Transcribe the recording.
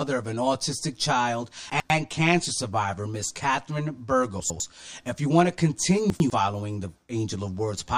of an autistic child and cancer survivor, Miss Catherine Burgos. If you want to continue following the Angel of Words